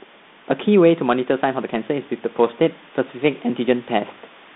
a key way to monitor signs of the cancer is with the prostate specific antigen test